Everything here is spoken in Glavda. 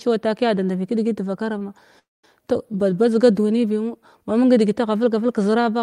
cewa a gaya ndavbi kifigit vakarama toh ba badzga dunibimu ma mung digita agha velgavil kəzwabagha